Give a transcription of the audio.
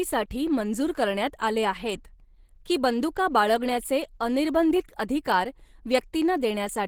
शिबंदीसाठी मंजूर करण्यात आले आहेत, की बंदुका बाळगण्याचे अनिर्बंधित अधिकार व्यक्तींना देण्यासाठी